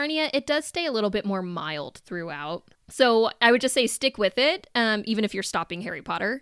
Narnia, it does stay a little bit more mild throughout. So I would just say stick with it, um, even if you're stopping Harry Potter,